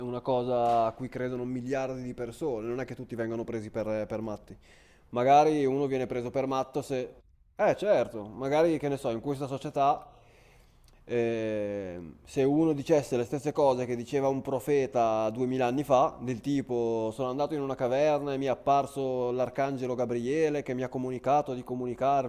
una cosa a cui credono miliardi di persone, non è che tutti vengono presi per per matti. magari uno viene preso per matto se... Eh certo, magari che ne so, in questa società eh, se uno dicesse le stesse cose che diceva un profeta duemila anni fa, del tipo sono andato in una caverna e mi è apparso l'arcangelo Gabriele che mi ha comunicato di comunicarvi